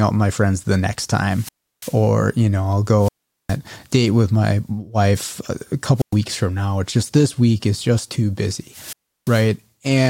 out with my friends the next time, or, you know, I'll go date with my wife a couple weeks from now. It's just this week is just too busy,